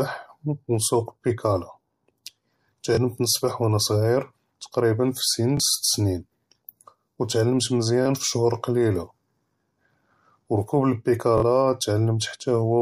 ו נְסוּק בִּכּלַא، תעלַמְת נְסבַּח ו אַנַא צְעִ'יר תַקרִיבַּא פִּ סִנּ סִת סְנִין، ו תעלַמְת מְזִיַאן פִּ שְהוּר קְלִילַה، ו רְכּוּבּ לְבִּכּלַא תעלַמְת חַתַّ הוּ